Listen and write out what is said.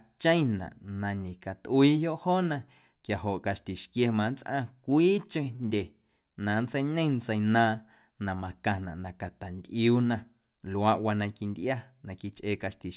nnsꞌaacheⁿnaꞌ na ñecatꞌuiiyoꞌ joona quiajoꞌ caxtixquie ma nntsꞌaⁿ cwiicheⁿ jndye na nntseiñe ntseinaaⁿ na macaⁿnaꞌ na catantꞌiuuna luaaꞌwaa na quintꞌia na quichꞌee caxtixquie